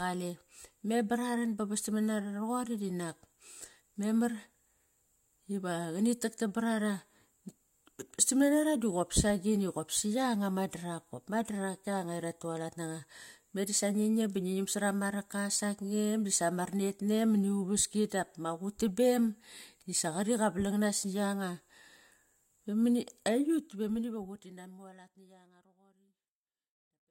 qale. Me ba raran ba vastam ne nara roqori dinak memar iva ngani taktam barara. Vastam na nara dop sagini qopsi yanga ma darak qop ma darak kianga i ratualat nanga. Me dasa ngi nam ba ngi nam sara ma raka asak ngem basa ma ran net nem mani uvaski dap ma qutam bem disa qari qavalang nas ni yanga Aiut da mani va quir tina mualat ni yanga roqori, dap pa